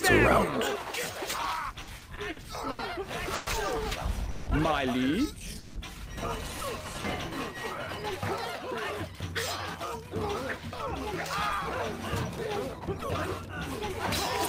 a round. My liege?